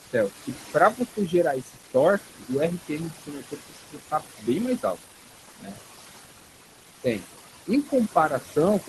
céu? Que para você gerar esse torque, o RPM do seu motor precisa estar bem mais alto, né? Tem. Em comparação com,